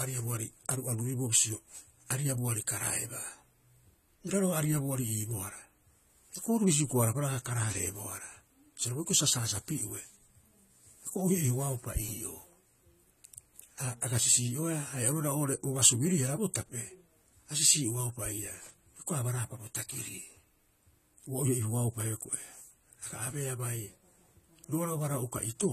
ariabuari aru'aruriboo bisio ariabuari karaebaa. Bira roga'a ariabuari iibohara. Hioko'i oru bisi huku- haarapa roga'a aga kara- hareebohara. Bisio boikiro sa saasaapi'ue, hioko'i o iho'ihoaupa ii'oo. Ha aga sisi'oea haia oru oira oo'ore bo basubirihara bo tape ta sisii'oaupa haia. Hioko'i abaraapa bo takirii, ua o iho'ihoaupa hioko'i. Aga abeea bai, roo'ore obarao uka itoau